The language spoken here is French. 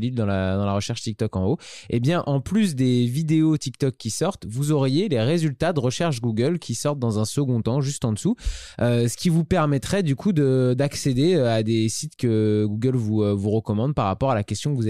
dans la, dans la recherche TikTok en haut, et eh bien en plus des vidéos TikTok qui sortent, vous auriez les résultats résultats de recherche Google qui sortent dans un second temps juste en dessous, euh, ce qui vous permettrait du coup d'accéder euh, à des sites que Google euh, vous, recommande par rapport à la question que vous